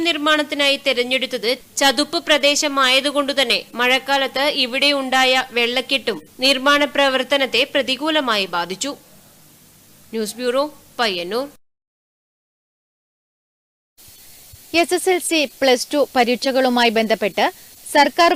നിർമ്മാണത്തിനായി തെരഞ്ഞെടുത്തത് ചതുപ്പ് പ്രദേശമായതുകൊണ്ടുതന്നെ തന്നെ മഴക്കാലത്ത് ഇവിടെ ഉണ്ടായ വെള്ളക്കെട്ടും നിർമ്മാണ പ്രവർത്തനത്തെ പ്രതികൂലമായി ബാധിച്ചു news bureau Payyanur S S L C plus two പരീക്ഷകളുമായി ബന്ധപ്പെട്ട് സർക്കാർ